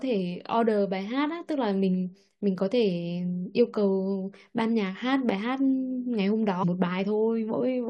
thể order bài hát á tức là mình mình có thể yêu cầu ban nhạc hát bài hát ngày hôm đó một bài thôi mỗi